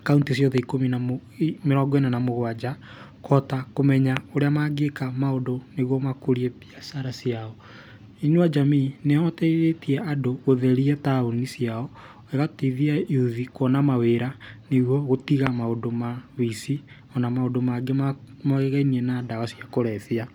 kauntĩ ciothe mĩrongo ĩna na mũgwanja kũhota kũmenya ũrĩa mangĩĩka maũndũ nĩguo makũrie mbiacara ciao. Inua Jamii nĩ ĩhotiyhĩtie andũ gũtheria taũni ciao, ĩgateithia yuthi kuona mawĩra nĩguo gũtiga maũndũ ma ũici o na maũndũ mangĩ maegemainie na ndawa cia kũrebia.